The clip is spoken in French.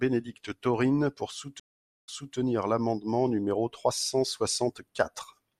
Bénédicte Taurine, pour soutenir l’amendement numéro trois cent soixante-quatre.